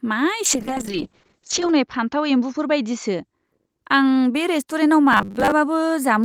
मा एसे गाज्रि! सेवनाय फानथाव एम्बुफोर बायदिसो, आं बे रेस्टुरेन्टाव माब्लाबाबो जामुं